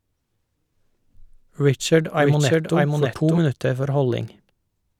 Richard Aimonetto får to minutter for holding.